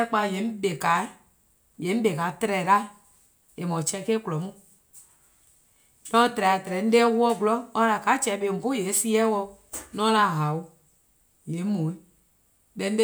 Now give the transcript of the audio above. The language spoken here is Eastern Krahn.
kp, :yee' 'on 'kpa 'o 'weh, :yee 'on kpa 'o :tleh 'da 'weh :eh :mor 'cheh kpon 'on. :mor 'on :tleh-a :tleheheh: :mor 'on 'de 'wluh 'o :gwlor, or 'da :ka 'cheh-a kpa 'o :on 'bhun :yee :sie 'o, :mor ;on 'da :ao', :yee' 'on mu. Deh 'on 'de